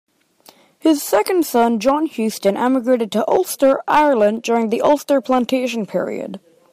His second son John Houston emigrated to Ulster, Ireland during the Ulster plantation period.